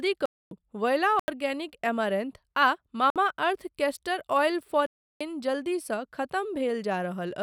voila organic amaranth आ Mamaearth castor oil for skin जल्दीसँ खतम भेल जा रहल